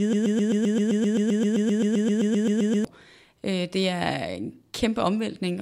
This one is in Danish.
år. Øh, det er en kæmpe omvæltning